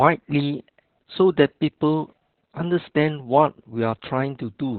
widely so that people understand what we're trying to do